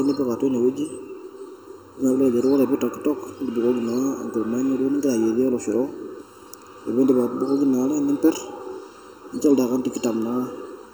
nipik atua ine weuji nilo duo ore pee eitokitok nibukoki naa ekurma ino nigira ayierie oloshoro. Ore pee idip atupokoki nipir nicho ildaikani tikitam naa